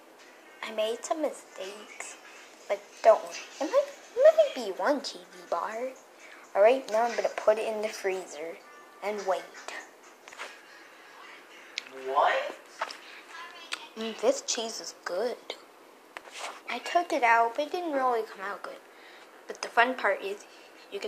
I made some mistakes don't worry. It might, it might be one TV bar. Alright, now I'm going to put it in the freezer and wait. What? Mm, this cheese is good. I took it out, but it didn't really come out good. But the fun part is you get